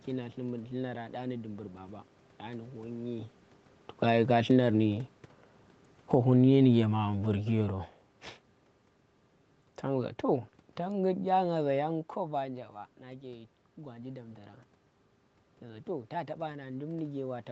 kina llunar lhunarang kya ndi dumbur ba ba tana ko nyi to ka yikya lhunar ndi kokuma ki ndike magham vur ki yoro. Tang za toh tang gut kyan nga za yan kobon anje ɓa, na ke gwanji damta rang, tu za toh ta taba nah duk ndike wa taba